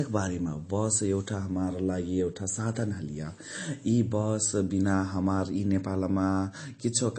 बारेमा बस एउठा हमार लगे साधन हलिया इय बसबिना हमार इ नेपालमा किछो